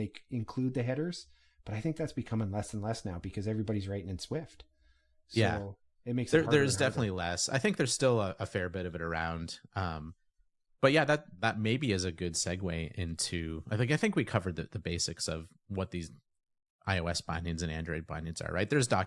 they include the headers but i think that's becoming less and less now because everybody's writing in swift so, yeah it makes there, it there's definitely less. I think there's still a, a fair bit of it around. Um, but yeah, that that maybe is a good segue into. I think I think we covered the, the basics of what these iOS bindings and Android bindings are. Right? There's